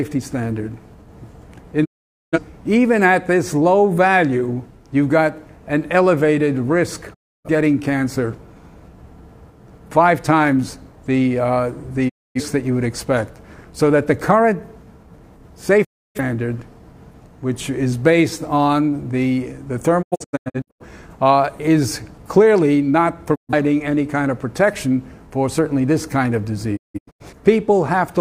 safety standard. In even at this low value, you've got an elevated risk getting cancer, five times the, uh, the risk that you would expect. So that the current safety standard which is based on the, the thermal standard, uh, is clearly not providing any kind of protection for certainly this kind of disease. People have to